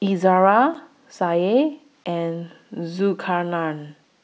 Izara Syah and Zulkarnain